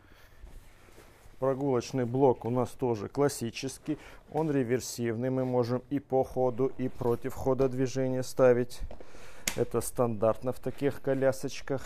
Прогулочный блок у нас тоже классический. Он реверсивный. Мы можем и по ходу, и против хода движения ставить. Это стандартно в таких колясочках.